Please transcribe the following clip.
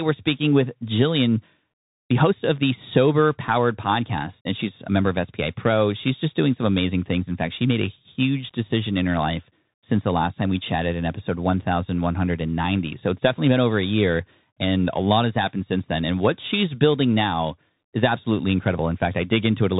we're speaking with Jillian, the host of the Sober Powered podcast. And she's a member of SPI Pro. She's just doing some amazing things. In fact, she made a huge decision in her life since the last time we chatted in episode 1190. So it's definitely been over a year and a lot has happened since then. And what she's building now is absolutely incredible. In fact, I dig into it a